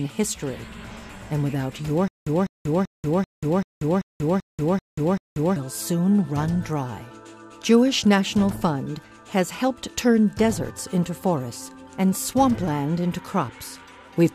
history. And without your will soon run dry. Jewish National Fund has helped turn deserts into forests and swampland into crops. We've